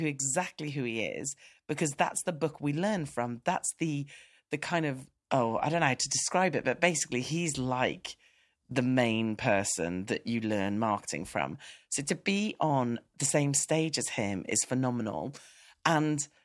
exactly who he is because that's the book we learn from. That's the the kind of oh, I don't know how to describe it, but basically he's like the main person that you learn marketing from. So to be on the same stage as him is phenomenal. And